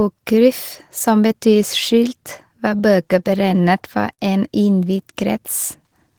Apokryf , som betyr skjult, var bøker beregnet for en innvidd krets.